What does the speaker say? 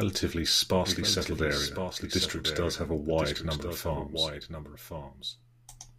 A relatively sparsely settled area, the District does have a wide number of farms.